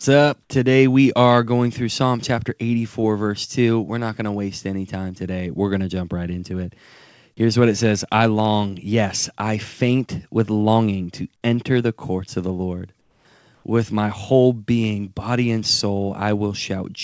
up? Today we are going through Psalm chapter 84, verse 2. We're not going to waste any time today. We're going to jump right into it. Here's what it says I long, yes, I faint with longing to enter the courts of the Lord. With my whole being, body and soul, I will shout